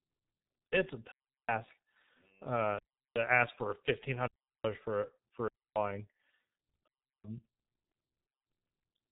it's a tough ask mm. uh, to ask for fifteen hundred dollars for for drawing. Um,